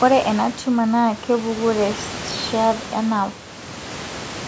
ore ena tumour na kepuko te sheath e nerve